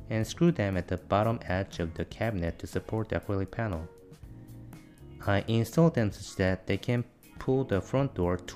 and screw them at the bottom edge of the cabinet to support the acrylic panel. I installed them such that they can pull the front door